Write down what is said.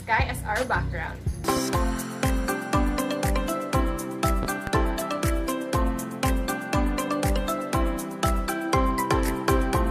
sky as our background.